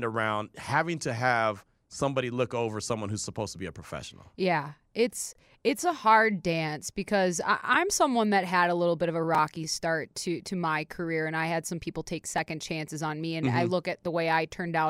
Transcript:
around having to have somebody look over someone who's supposed to be a professional. Yeah, it's it's a hard dance because I, am someone that had a little bit of a rocky start to to my career, and I had some people take second chances on me, and mm-hmm. I look at the way I turned out,